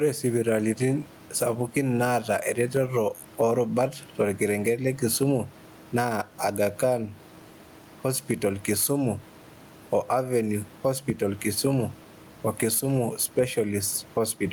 Ore sipitalini sapuki naata eretoto o rubat torkereket le Kisumu na agha can hospital kisumu, o avenue hospital kisumu o kisumu specialist hospital.